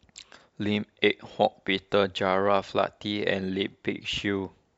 Lim Eng Hock Peter Latiff and Lip Pin Xiu